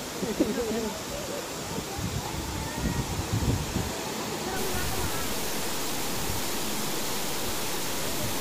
Let's go to the